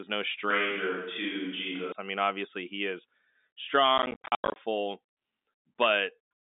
is no stranger to Jesus. I mean, obviously, he is strong, powerful, but